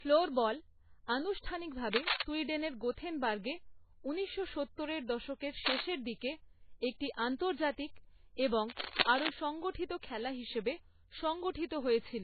Floorball আনুষ্ঠানিকভাবে সুইডেনের গোথেনবার্গে ঊনিশশো সত্তর এর দশকের শেষের দিকে একটি আন্তর্জাতিক এবং আরও সংগঠিত খেলা হিসাবে সংগঠিত হয়েছিল।